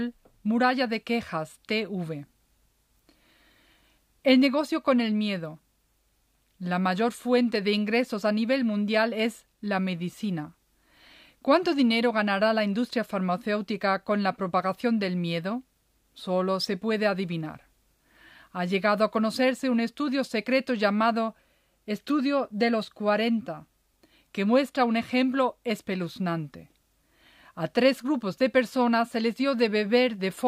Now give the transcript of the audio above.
Muralla de Quejas TV. El negocio con el miedo. La mayor fuente de ingresos a nivel mundial es la medicina. ¿Cuánto dinero ganará la industria farmacéutica con la propagación del miedo? Solo se puede adivinar. Ha llegado a conocerse un estudio secreto llamado Estudio de los 40, que muestra un ejemplo espeluznante. A tres grupos de personas se les dio de beber de